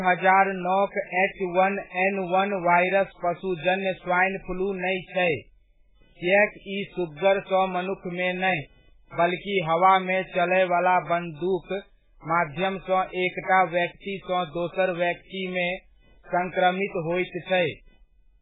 हजार नओक H one N one virus पशुजन्य स्वाइन फ्लू नै छै, किएक ई सुग्गर सँ मनुक्खमे नहि, बल्कि हवामे चलयवला बूंदक माध्यम सँ एकटा व्यक्ति सँ दोसर व्यक्ति मे संक्रमित होइत छै।